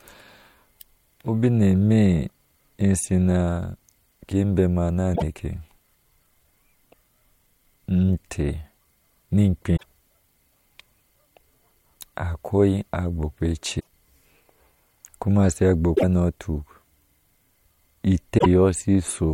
Ubin e meh in sina ikin bema na anke ni inte ni inpi akwa agbokpache kumasa agbokpeche hano tuk itekpeyɔɔ su